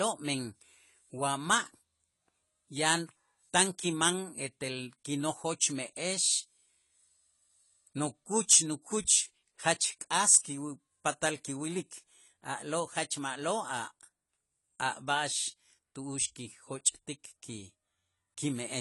men wa ma' yan tan kiman etel kinojoch me'ex nukuch nukuch jach k'as kiw patal kiwilik a'lo' jach ma'lo' a' a' b'a'ax tu'ux kijoch'tik ki- kime'ex.